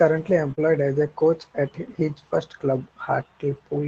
currently employed as a coach at his first club Hartlepool